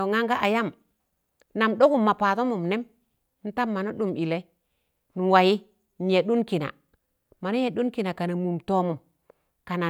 ngan ga ayam nam ɗọgụm mọ padọnụm nẹm ntam mana dụm ịlẹ nwaịị nyẹdụn kịna mana yẹdụn kịna kana mụm tọọmụm kana